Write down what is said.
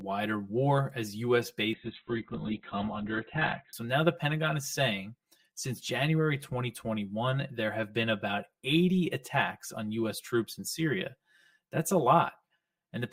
wider war as U.S. bases frequently come under attack. So now the Pentagon is saying since January 2021, there have been about 80 attacks on U.S. troops in Syria. That's a lot. And the